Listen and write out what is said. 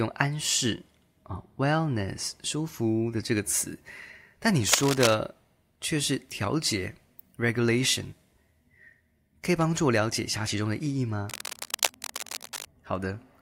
用“安适”啊，“wellness” 舒服的这个词，但你说的却是调节 （regulation），可以帮助我了解一下其中的意义吗？好的，